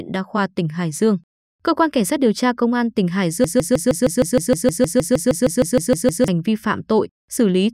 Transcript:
đa khoa tỉnh Hải Dương. Cơ quan cảnh sát điều tra công an tỉnh Hải Dương hành vi phạm tội, xử lý